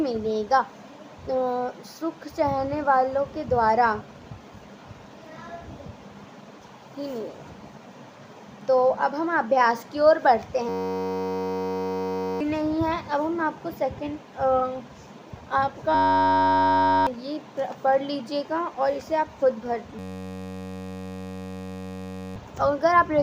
मिलेगा सुख चाहने वालों के द्वारा ही नहीं तो अब हम अभ्यास की ओर बढ़ते भी नहीं है अब हम आपको सेकंड आपका ये पढ़ लीजिएगा और इसे आप खुद भर नो और अगर आप